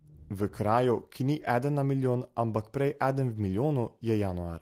V kraju, ki ni eden na milijon, ampak prej eden v milijonu, je januar.